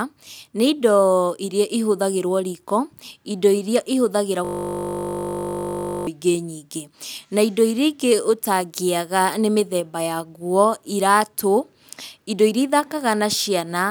nĩ indo iria ihũthagĩrwo riko, indo iria ihũthagĩrwo ingĩ nyingĩ, na indo iria ingĩ ũtangĩaga nĩ mĩthemba ya nguo, iratũ, indo iria ithakaga na ciana